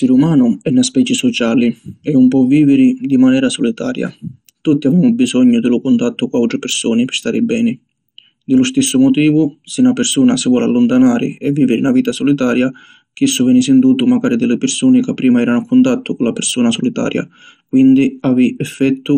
umanu è na speci sociali e ‘un pò viviri di manera sulitaria. Tutti avemu bisognu di lu cuntattu cu autri pirsuni pi stari beni. Di lu stissu motivu, si na pirsuna si voli alluntanari e viviri na vita sulitaria, chissu veni sintutu macari di li pirsuni ca prima eranu a cuntattu cu la pirsuna sulitaria, quindi havi effettu